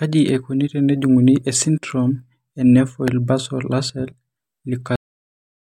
Kaji eikoni tenejung'uni esindirom eNevoid basal ocell lecarcinom?